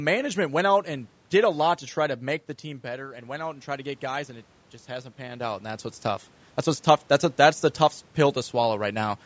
management went out and did a lot to try to make the team better and went out and tried to get guys and it just hasn't panned out and that's what's tough. That's what's tough. That's a, that's the tough pill to swallow right now